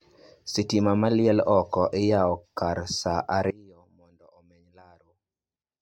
Stima maliel oko iyao kar sa ariyo